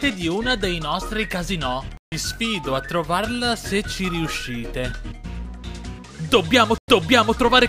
di una dei nostri casinò. sfido a trovarla se ci riuscite. Dobbiamo trovare